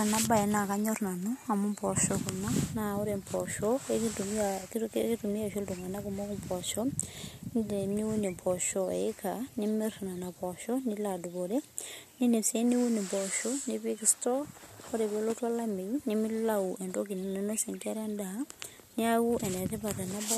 ena mbae ena kanyor nanu amu mboshok na ore mboshok kitumia oshi iltung'ana kumok mboshok amu teniun mboshok eika nimir Nena poshok nilo adupore nidim sii num mboshok nipik store ore pelotu olamei nimilau entoki nainosie enkera endaa naa enetipat ena mbae